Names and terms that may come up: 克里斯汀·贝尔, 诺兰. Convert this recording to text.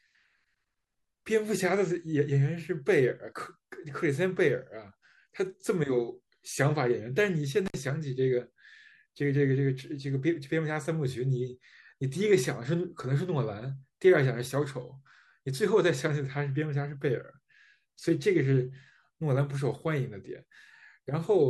蝙蝠侠的演演员是贝尔克克里斯汀贝尔啊，他这么有想法演员，但是你现在想起这个这个这个这个这个这个蝙蝙蝠侠三部曲，你你第一个想的是可能是诺兰，第二想是小丑，你最后再想起他是蝙蝠侠是贝尔，所以这个是诺兰不受欢迎的点。然后，